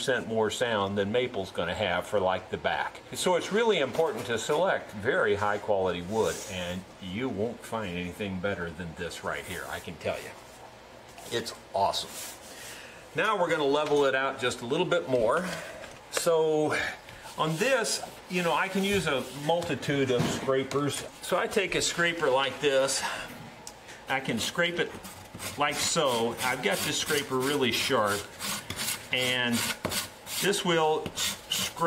more sound than maple's going to have for, like, the back. So it's really important to select very high-quality wood, and you won't find anything better than this right here, I can tell you. It's awesome. Now we're gonna level it out just a little bit more. So on this, you know, I can use a multitude of scrapers. So I take a scraper like this, I can scrape it like so. I've got this scraper really sharp and this will scrape